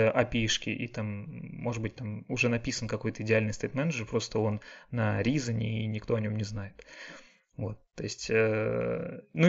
API-шки, и там, может быть, там уже написан какой-то идеальный стейт-менеджер, просто он на ризане, и никто о нем не знает. Вот, то есть, э, ну